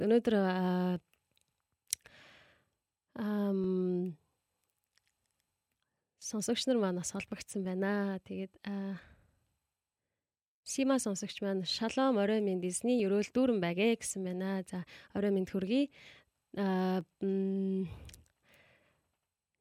өнөөдөр ам сонсогч нар манаас холбогдсон байна. Тэгээд Сима сонсогч маань шалом орой минь Дизний ерөөл дүүрэн байгэ гэсэн байна. За орой минь хүргэе. Аа